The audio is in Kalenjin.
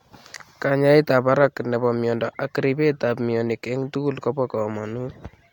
Kanyaeet ab barak nebo miondo ak ribeet ab mioniik eng' tugul kobo komonut